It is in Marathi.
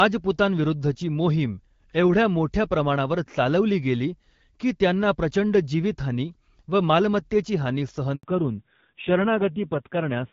राजपुतांविरुद्धची मोहीम एवढ्या मोठ्या प्रमाणावर चालवली गेली, की त्यांना प्रचंड जीवितहानी व मालमत्तेची हानी सहन करून शरणागती पत्करण्यास